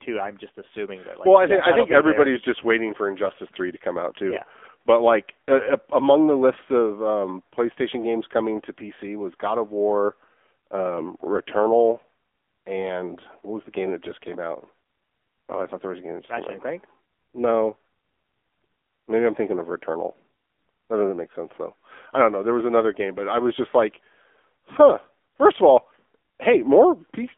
too. I'm just assuming that. Like, well, I yeah, think I think there. everybody's just waiting for Injustice Three to come out too. Yeah. But like uh, among the lists of um, PlayStation games coming to PC was God of War, um, Returnal, and what was the game that just came out? Oh, I thought there was a game that just Ratchet came and Clank. No, maybe I'm thinking of Returnal. That doesn't make sense though. I don't know. There was another game, but I was just like, huh. First of all, hey, more PC.